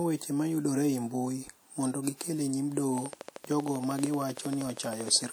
weche mayudore e mbui mondo gikel e nyim Doho jogo ma giwacho ni ochayo